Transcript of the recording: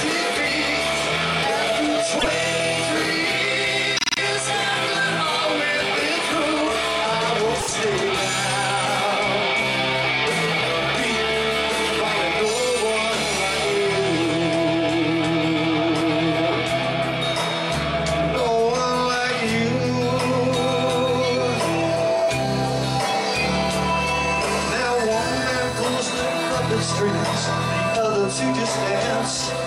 the streets. strings, others who just dance.